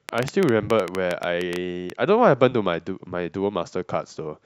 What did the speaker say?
I still remembered where I I don't know what happen to my dual my dual master cards though